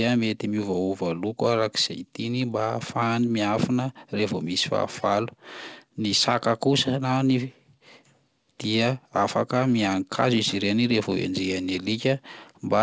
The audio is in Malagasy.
dia mety miovaova loko arak'izay tiany mba hahafahany miafina raha vao misy fahavalo, ny saka kosa na ny- dia afaka mihanin-kazo izy ireny raha vao enjehan'ny alika mba